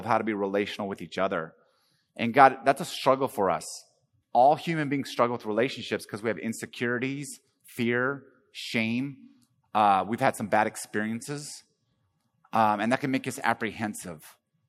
of how to be relational with each other. And God, that's a struggle for us. All human beings struggle with relationships because we have insecurities, fear, shame. Uh, we've had some bad experiences, um, and that can make us apprehensive.